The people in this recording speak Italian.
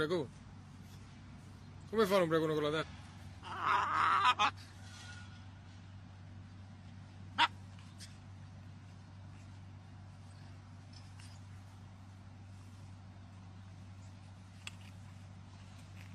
l'ombracone? Come fa l'ombracone con la testa?